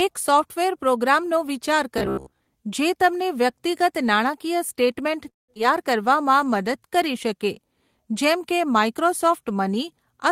એક સોફ્ટવેર પ્રોગ્રામનો વિચાર કરો, જે તમને વ્યક્તિગત નાણાકીય સ્ટેટમેન્ટ તૈયાર કરવામાં મદદ કરી શકે, જેમ કે માઈક્રોસોફ્ટ મની